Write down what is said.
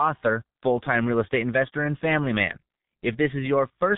author, full time real estate investor, and family man. If this is your first